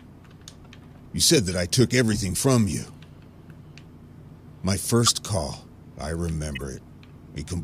You said that I took everything from you. My first call, I remember it. A